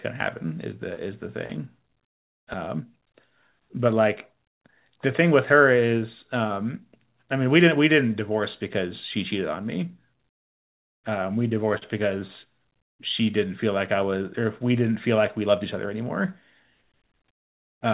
going to happen is the is the thing. Um, but like the thing with her is, um, I mean, we didn't we didn't divorce because she cheated on me. Um, we divorced because she didn't feel like I was, or we didn't feel like we loved each other anymore.